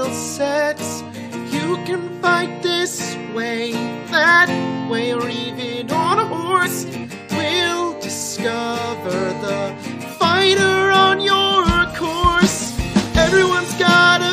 sets You can fight this way, that way,